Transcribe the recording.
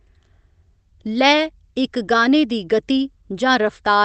लैऽ इक गाने दी गति जां रफ्तार